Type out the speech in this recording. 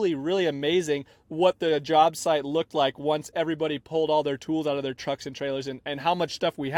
really amazing what the job site looked like once everybody pulled all their tools out of their trucks and trailers and, and how much stuff we